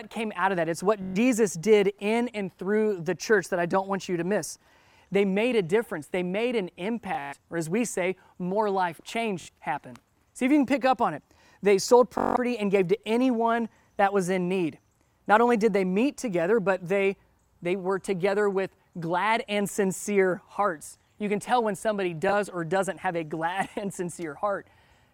came out of that. It's what Jesus did in and through the church that I don't want you to miss. They made a difference, they made an impact, or as we say, more life change happened. See if you can pick up on it. They sold property and gave to anyone that was in need. Not only did they meet together, but they, they were together with glad and sincere hearts. You can tell when somebody does or doesn't have a glad and sincere heart.